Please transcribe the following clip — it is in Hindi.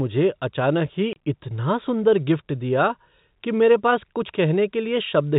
मुझे अचानक ही इतना सुंदर गिफ़्ट दिया कि मेरे पास कुछ कहने के लिए शब्द